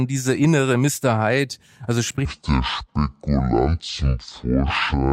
dieser innere Mr. Hyde, also sprich der Spekulant zum Vorschein,